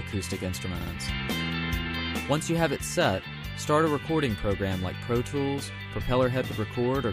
acoustic instruments. Once you have it set, start a recording program like Pro Tools, Propellerhead Record, or